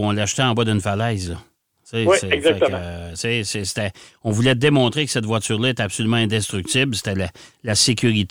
on l'achetait en bas d'une falaise. Oui, exactement. Euh, on voulait démontrer que cette voiture-là est absolument indestructible. C'était la, sécurité